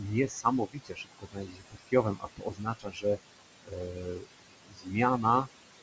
niesamowicie szybko znaleźli się pod Kijowem, a to oznacza, że zmiana